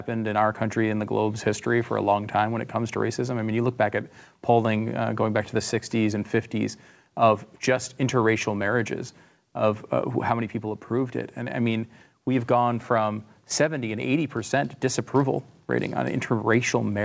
happened in our country and the globe's history for a long time when it comes to racism. I mean, you look back at polling uh, going back to the 60s and 50s of just interracial marriages, of uh, how many people approved it. And I mean, we've gone from 70 and 80% disapproval rating on interracial